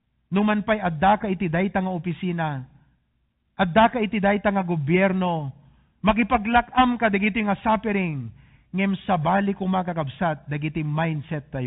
numan pa'y adda ka iti dayta nga opisina, adda ka iti dayta nga gobyerno, magipaglakam ka dagiti nga suffering, ngem sabali kuma kakabsat, dagiti mindset